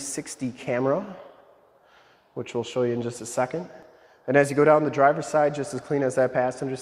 360 camera, which we'll show you in just a second. And as you go down the driver's side, just as clean as that passenger